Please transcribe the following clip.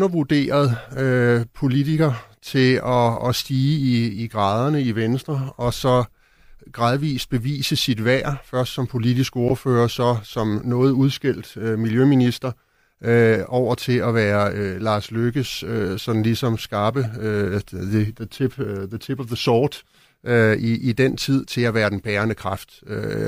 undervurderet øh, politiker til at, at stige i, i graderne i Venstre, og så gradvist bevise sit værd, først som politisk ordfører, så som noget udskilt øh, miljøminister, øh, over til at være øh, Lars Lykkes øh, sådan ligesom skarpe, øh, the, the, tip, uh, the tip of the sword, øh, i, i den tid til at være den bærende kraft øh,